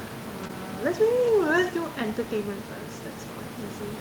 uh let's !yay! let's do entertainment first that's quite easy